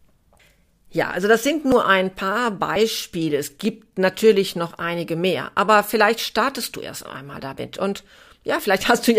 Ja, also das sind nur ein paar Beispiele. Es gibt natürlich noch einige mehr, aber vielleicht startest du erst einmal damit und ja, vielleicht hast du ja